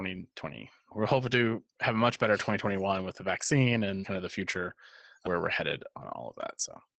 2020. We're hoping to have a much better 2021 with the vaccine and kind of the future where we're headed on all of that. So,